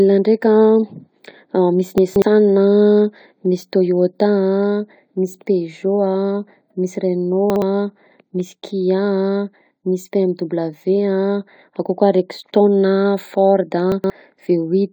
ndreka misy nissan a, misy TOYOTA a, misy peugeot a ,misy renault a, KIA a, misy BMW a, avakeo koa rexstone a, ford a, V8